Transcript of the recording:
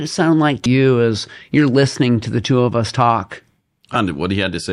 it sound like you as you're listening to the two of us talk? found what he had to say